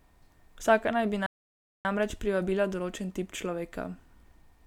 Vsaka naj bi namreč privabila določen tip človeka.